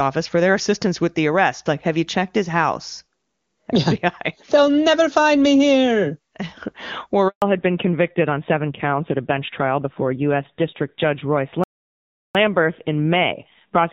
Office for their assistance with the arrest. Like, have you checked his house? FBI. They'll never find me here. Worrell had been convicted on seven counts at a bench trial before U.S. District Judge Royce Lamberth in May. Prosecutors were seeking a